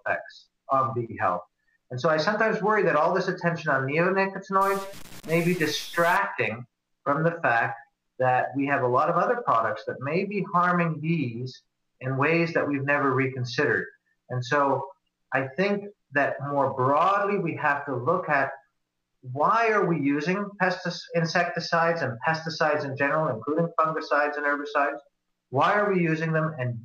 effects on bee health. And so I sometimes worry that all this attention on neonicotinoids may be distracting from the fact that we have a lot of other products that may be harming bees in ways that we've never reconsidered. And so I think that more broadly, we have to look at why are we using insecticides and pesticides in general, including fungicides and herbicides? Why are we using them and